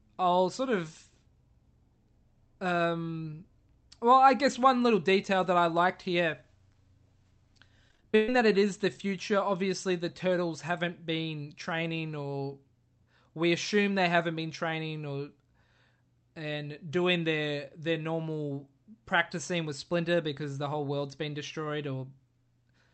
I'll sort of um, well, I guess one little detail that I liked here. Being that it is the future, obviously the turtles haven't been training or we assume they haven't been training or and doing their their normal practicing with Splinter because the whole world's been destroyed or